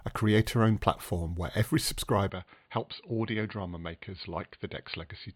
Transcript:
a creator owned platform where every subscriber helps audio drama makers like the Dex Legacy